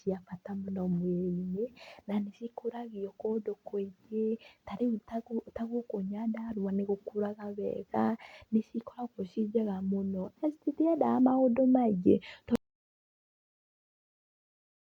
cia bata mũno mwirĩ-inĩ na nĩ cikũragio kũndũ kũingĩ tarĩu ta gũkũ Nyandarũa nĩ gũkũraga wega nĩ cikoragwo ciĩ njega mũno. Na citiendaga maũndũ maingĩ tondũ